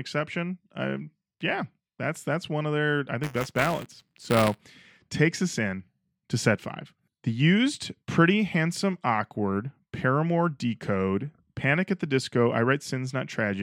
exception. Uh, yeah, that's that's one of their I think best ballads. So takes us in to set five. The used pretty handsome awkward Paramore decode Panic at the Disco, I Write Sins Not